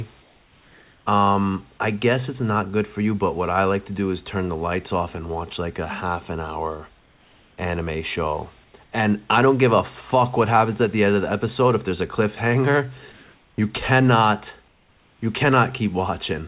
Um, I guess it's not good for you, but what I like to do is turn the lights off and watch like a half an hour anime show. And I don't give a fuck what happens at the end of the episode. If there's a cliffhanger, you cannot, you cannot keep watching.